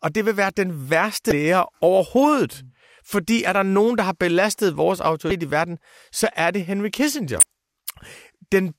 Og det vil være den værste lærer overhovedet. Fordi er der nogen, der har belastet vores autoritet i verden, så er det Henry Kissinger. Den